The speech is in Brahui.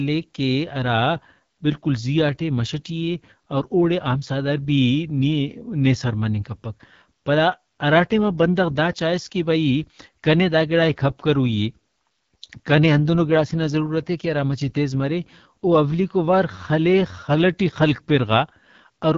ملیک کہ ہرا بالکل زیہا ٹے مش ٹی اے اور اوڑے عام سادارک بھی نے نے سر مننگ کپک۔ پدا ہرا ٹائما بندغ دا چائس کہ بھئی کنے دا گڑائے کپ کروئی اے کنے ہندنو گڑاسے نا ضرورت اے کہ ہرا مچہ تیز مرے او اولیکو وار خلے خل ٹی خلک پِرغا اور